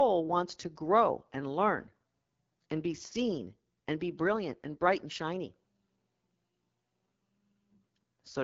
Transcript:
wants to grow and learn and be seen and be brilliant and bright and shiny. So